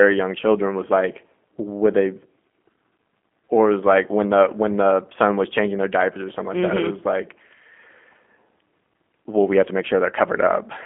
very young children was like would they or it was like when the when the son was changing their diapers or something like mm-hmm. that. It mm-hmm. was like, well, we have to make sure they're covered up,